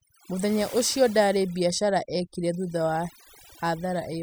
mũthenya ũcio ndarĩ biacara ekĩre thũtha wa hathara